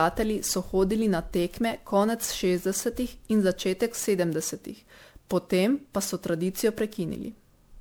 prijatelji so hodili na tekme konec šestdesetih in začetek sedemdesetih, potem pa so tradicijo prekinili.